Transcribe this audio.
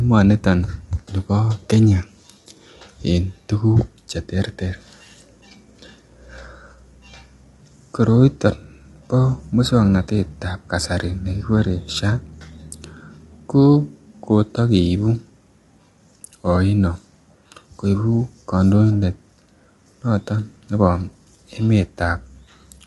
emoniton nibo kenya en tukuk cheterter .Koroito bo muswoknotetab kasari nekibore SHA ko kotokeibu oino koibu kondoindet noton nebo emetab